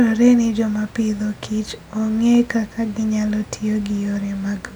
Dwarore ni joma Agriculture and Food ong'e kaka ginyalo tiyo gi yore mag